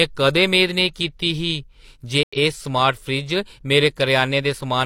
कदें मेद नेईं कीती ही जे एह् स्मार्ट फ्रिज्ज मेरे करेआने दे समानै